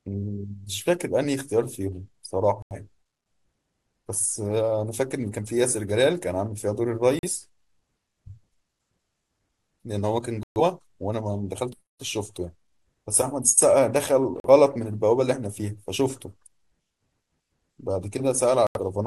مم، مش فاكر انهي اختيار فيهم صراحه يعني بس آه، انا فاكر ان كان في ياسر جلال كان عامل فيها دور الريس لان هو كان جوه وانا ما ما دخلتش شفته يعني. بس احمد السقا دخل غلط من البوابه اللي احنا فيها فشفته بعد كده سأل على الكرفانات